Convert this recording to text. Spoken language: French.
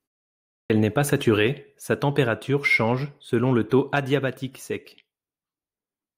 qu'elle n'est pas saturée, sa température change selon le taux adiabatique sec.